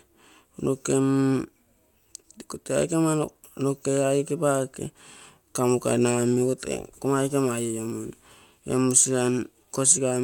noke aike paake kamukana omi ogo tee nkomma aika ama in-iomuine kosiga